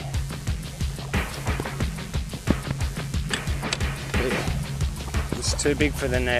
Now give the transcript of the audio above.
It's too big for the net.